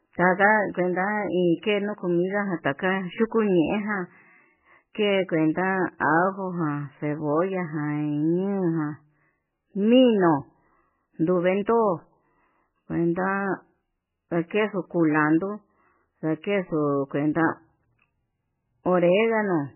Tanga kuenta ikenu comida taka yuku ñeján, ke kuenta ajo jan cebolla jai niuján minuu nduvendo kuenta ndakexu kulando ndakexo kuenta oregano